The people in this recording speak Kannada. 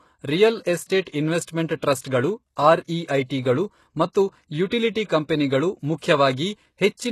ರಿಯಲ್ ಎಸ್ಟೇಟ್ ಇನ್ವೆಸ್ಟ್ಮೆಂಟ್ ಟ್ರಸ್ಟ್ಗಳು ಆರ್ಈಐಟಿಗಳು ಮತ್ತು ಯುಟಿಲಿಟಿ ಕಂಪನಿಗಳು ಮುಖ್ಯವಾಗಿ, ಹೆಚ್ಚಿನ